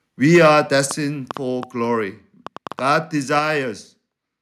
We are destined for glory. God desires